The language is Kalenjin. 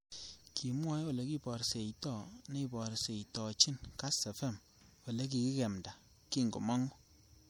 Kimwoe olekiborseito neiborostochin kass fm ole kikikemda kingomangu